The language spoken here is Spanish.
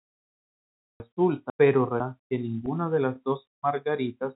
Pero resulta que ninguna de las dos Margaritas